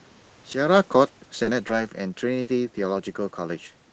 Syariah Court Sennett Drive and Trinity Theological College